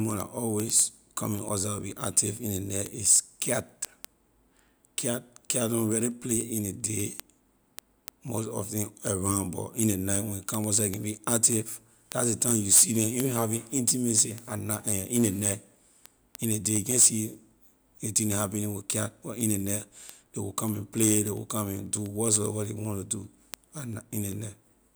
la always coming outside to be active in ley night is cat, cat cat don’t really play in ley day most often around about in ley night when a come outside a can be active that’s the time you see them even having intimacy at night in ley night in ley day you can’t see ley thing neh happening with cat but in ley night ley will come and play ley will come do whatsoever ley wanna do at nigh- in ley night.